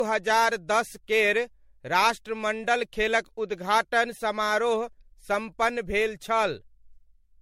हजार दस केर राष्ट्रमण्डल खेलक उद्घाटन समारोह सम्पन्न भेल छल।